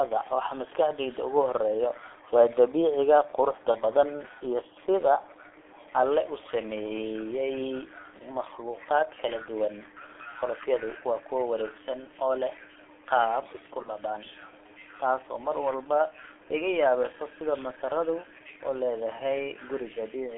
waxa maskaxdayda ugu horreeya waa dabiiciga quruxda badan iyo sida Alle u sameeyey makhluuqaad kala duwan. Qolofyadu waa kuwo wareegsan oo leh qaab isku laaban, taasoo mar walba iga yaabiso sida masaaradu u leedahay guri dabiici